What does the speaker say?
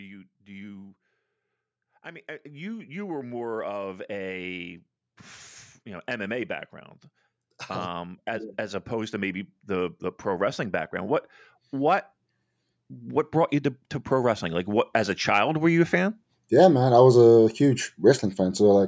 you do you I mean, uh, you you were more of a you know MMA background, oh. um, as as opposed to maybe the the pro wrestling background. What what what brought you to, to pro wrestling? Like, what as a child were you a fan? Yeah, man, I was a huge wrestling fan. So like,